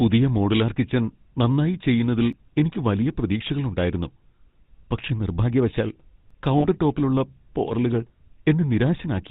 പുതിയ modular kitchen നന്നായി ചെയ്യുന്നതിൽ എനിക്ക് വലിയ പ്രതീക്ഷകളുണ്ടായിരുന്നു, പക്ഷേ നിർഭാഗ്യവശാൽ, കൗണ്ടർടോപ്പിലുള്ള പോറലുകൾ എന്നെ നിരാശനാക്കി.